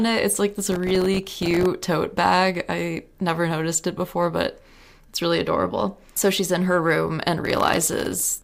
it. It's like this really cute tote bag. I never noticed it before, but it's really adorable. So she's in her room and realizes